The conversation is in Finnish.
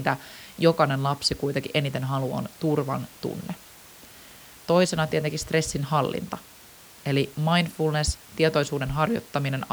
mitä jokainen lapsi kuitenkin eniten haluaa, on turvan tunne. Toisena tietenkin stressin hallinta. Eli mindfulness, tietoisuuden harjoittaminen